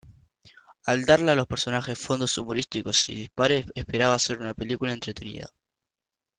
Al darle a los personajes fondos humorísticos y dispares, esperaba hacer una película entretenida.